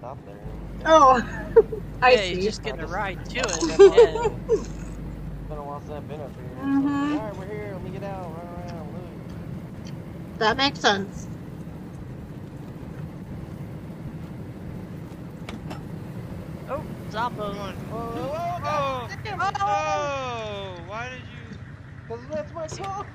stop there. Oh! I yeah, see. are just getting a ride to it. I've been up here. Mm -hmm. so, Alright, we're here. Let me get out. Run around. Look. That makes sense. Oh, Zoppo. Oh, oh, oh, oh. why did you? Because that's my soul.